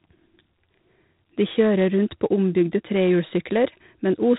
De kjører rundt på ombygde trehjulssykler, men